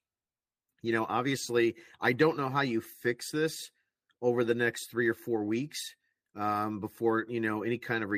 You know, obviously, I don't know how you fix this over the next three or four weeks um, before you know any kind of